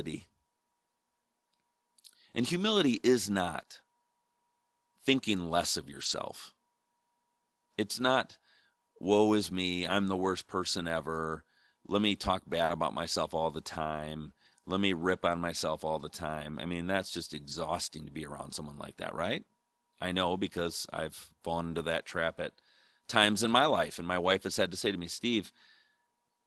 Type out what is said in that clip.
And humility is not thinking less of yourself. It's not, woe is me, I'm the worst person ever. Let me talk bad about myself all the time. Let me rip on myself all the time. I mean, that's just exhausting to be around someone like that, right? I know because I've fallen into that trap at times in my life. And my wife has had to say to me, Steve,